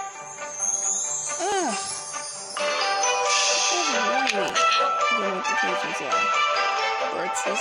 Ugh. Alrighty. You know what the pages are. Birds, these